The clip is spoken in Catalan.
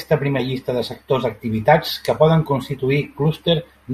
primera llista de sectors d'activitats que poden constituir clúster